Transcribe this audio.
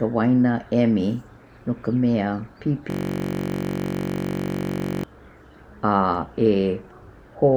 ka waina emi no ka mea pipiʻi a e